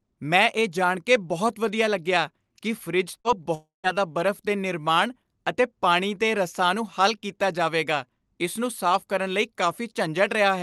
ਮੈਂ ਇਹ ਜਾਣ ਕੇ ਬਹੁਤ ਵਧੀਆ ਲੱਗਿਆ ਕੀ ਫਰਿੱਜ ਤੋਂ ਜ਼ਿਆਦਾ ਬਰਫ਼ ਦੇ ਨਿਰਮਾਣ ਅਤੇ ਪਾਣੀ ਦੇ ਰਸਾ ਨੂੰ ਹੱਲ ਕੀਤਾ ਜਾਵੇਗਾ ਇਸ ਨੂੰ ਸਾਫ਼ ਕਰਨ ਲਈ ਕਾਫ਼ੀ ਝੰਜਟ ਰਿਹਾ